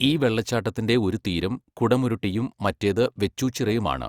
ഈ വെള്ളച്ചാട്ടത്തിന്റെ ഒരു തീരം കുടമുരുട്ടിയും മറ്റേത് വെച്ചൂച്ചിറയുമാണ്.